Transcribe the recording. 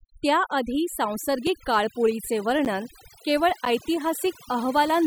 त्याआधी सांसर्गिक काळपुळीचे वर्णन केवळ ऐतिहासिक अहवालांद्वारे